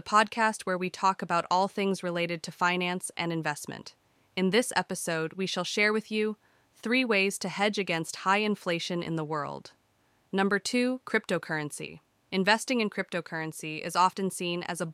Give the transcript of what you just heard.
podcast where we talk about all things related to finance and investment. In this episode, we shall share with you three ways to hedge against high inflation in the world. Number two, cryptocurrency. Investing in cryptocurrency is often seen as a